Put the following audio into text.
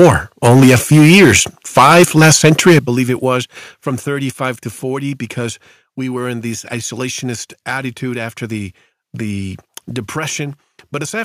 war. Only a few years, five last century, I believe it was, from 35 to 40, because we were in this isolationist attitude after the, the depression. But aside